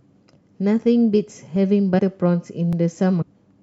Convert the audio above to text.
nothing beats having Butter Prawns in the summer